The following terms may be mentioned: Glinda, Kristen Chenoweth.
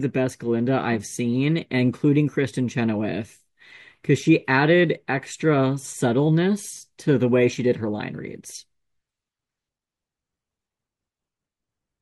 the best Glinda I've seen, including Kristen Chenoweth, because she added extra subtleness to the way she did her line reads.